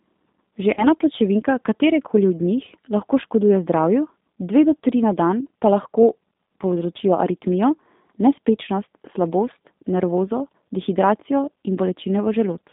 Že ena pločevinka katere koli od njih lahko škoduje zdravju, dve do tri na dan pa lahko povzročijo aritmijo, nespečnost, slabost, nervozo, dehidracijo in bolečine v želodcu.